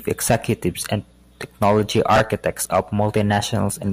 executives and technology architects of multinationals and